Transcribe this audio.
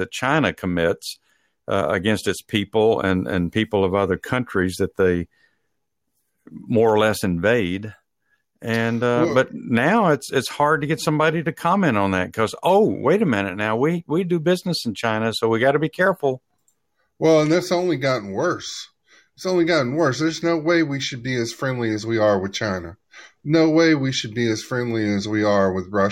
that China commits uh, against its people and, and people of other countries that they more or less invade. And uh, well, but now it's it's hard to get somebody to comment on that because oh wait a minute now we we do business in China so we got to be careful. Well, and that's only gotten worse. It's only gotten worse. There's no way we should be as friendly as we are with China no way we should be as friendly as we are with